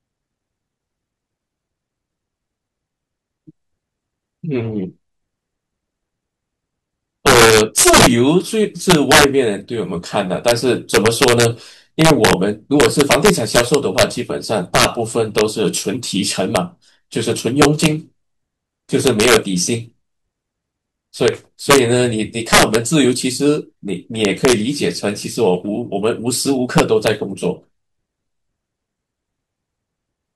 嗯，呃，自由虽是外面人对我们看的，但是怎么说呢？因为我们如果是房地产销售的话，基本上大部分都是纯提成嘛，就是纯佣金，就是没有底薪。所以，所以呢，你你看我们自由，其实你你也可以理解成，其实我无我们无时无刻都在工作。